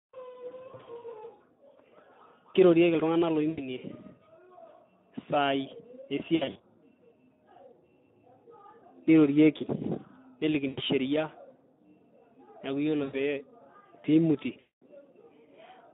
Kirorieki iltung'anak loiminie isaai esiai ,nirorieki nelikini sheria neeku yiolo peeimutie